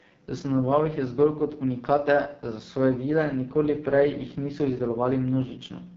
Zasnoval jih je zgolj kot unikate za svoje vile, nikoli prej jih niso izdelovali množično.